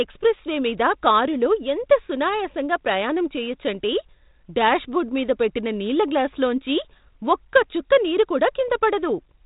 Expressway మీద కారులో ఎంత సునాయాసంగా ప్రయాణం చేయొచ్చంటే, డాష్బో ర్డు మీద పెట్టిన నీళ్ళ గ్లాసులోంచి ఒక్క చుక్క నీరు కూడా కింద పడదు.